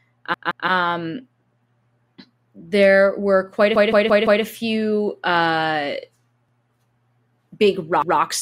Um, there were quite a few uh, big rock